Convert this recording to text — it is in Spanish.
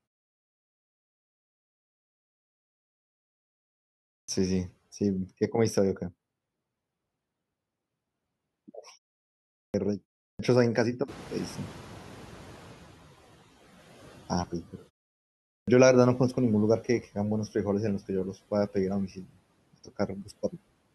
Sí, sí, sí. ¿Qué comiste hoy acá? Qué rico. ¿Hechos ahí en casita? ¿Qué te diste? Ah, rico, rico. yo la verdad no conozco ningún lugar que, que hagan buenos frijoles en los que yo los pueda pedir a domicilio. Va a tocar buscarlo.